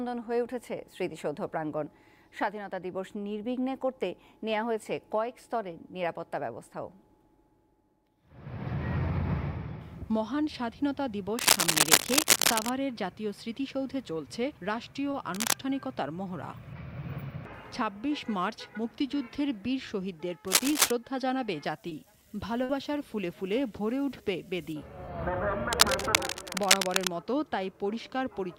হয়ে উঠেছে স্মৃতিসৌধ প্রাঙ্গণ স্বাধীনতা দিবস নির্বিঘ্নে করতে নেওয়া হয়েছে কয়েক স্তরের নিরাপত্তা ব্যবস্থাও মহান স্বাধীনতা দিবস সামনে রেখে সাভারের জাতীয় স্মৃতিসৌধে চলছে রাষ্ট্রীয় আনুষ্ঠানিকতার মহড়া ২৬ মার্চ মুক্তিযুদ্ধের বীর শহীদদের প্রতি শ্রদ্ধা জানাবে জাতি ভালোবাসার ফুলে ফুলে ভরে উঠবে বেদি বরাবরের মতো তাই পরিষ্কার